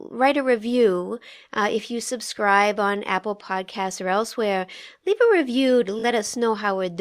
write a review. Uh, if you subscribe on Apple Podcasts or elsewhere, leave a review to let us know how we're